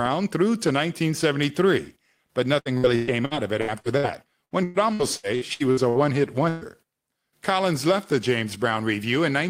Brown through to 1973, but nothing really came out of it after that. One could almost say she was a one hit wonder. Collins left the James Brown Revue in